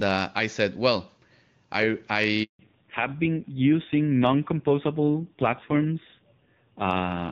uh, I said, well, I I have been using non-composable platforms uh,